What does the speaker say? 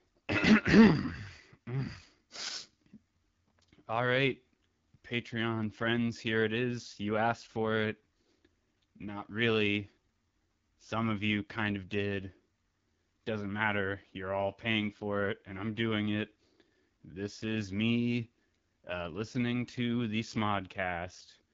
All right, Patreon friends, here it is. You asked for it. Not really. Some of you kind of did. Doesn't matter. You're all paying for it, and I'm doing it. This is me uh, listening to the Smodcast.